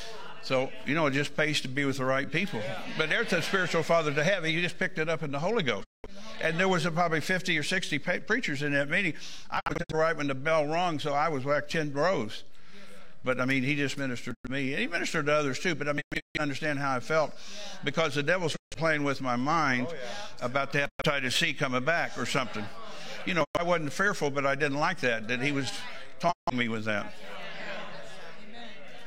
So, you know, it just pays to be with the right people. But there's a spiritual father to have. You just picked it up in the Holy Ghost. And there was probably 50 or 60 preachers in that meeting. I was there right when the bell rung, so I was like 10 rows. But I mean, he just ministered to me. And he ministered to others too. But I mean, you can understand how I felt yeah. because the devil started playing with my mind oh, yeah. about the hepatitis C coming back or something. You know, I wasn't fearful, but I didn't like that, that he was taunting me with that.